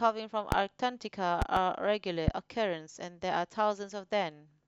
calving from Antarctica are a regular occurrence and there are thousands of them